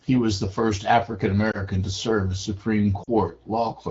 He was the first African American to serve as a Supreme Court law clerk.